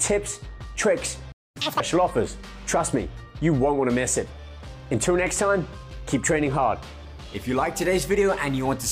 tips, tricks, and special offers. Trust me, you won't want to miss it. Until next time, keep training hard. If you liked today's video and you want to